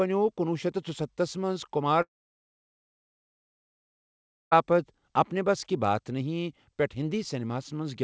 بنیو٘ کنۄہ شیتھ ژُستتھَ تھس منز كُمار باپتھ ' اپنے بس كی بات نہیں ' پیٹھ ہیندی سینماہس منز